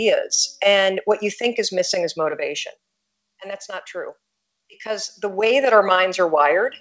ideas and what you think is missing is motivation and that's not true because the way that our minds are wired,